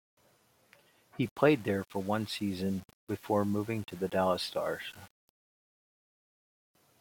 He played there for one season before moving to the Dallas Stars.